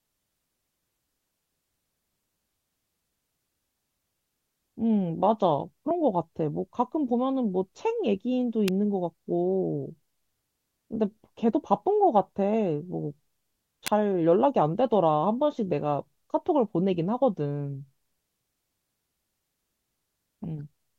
응, 맞아. 그런 거 같아. 뭐 가끔 보면은 뭐 책 얘기인도 있는 거 같고. 근데 걔도 바쁜 거 같아. 뭐 잘 연락이 안 되더라. 한 번씩 내가 카톡을 보내긴 하거든. 응,